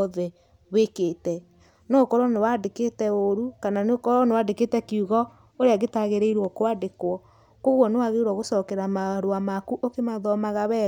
mothe wĩkĩte. No ũkorwo nĩ wandĩkĩte ũũru kana ũkorwo nĩ wandĩkĩte kiugo ũrĩa gĩtagĩrĩirwo kwandĩkwo koguo nĩ wagĩrĩirwo gũcokera marũa maku ũkĩmathomaga